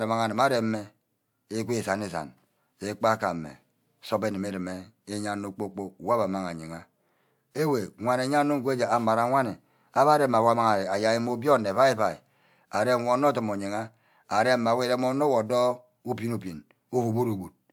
duma areme igwe san-isan sae ikpa ka ame sup du mu reme. iye onor kpor-kpork war abbe amang ayeh. ewe wan ayennu ammara waní abbe aremer wor amang aya obionor evai-vai arem wor odun iyaha. arem mme odor onor wor ubin-ubin uuu gbod-ubod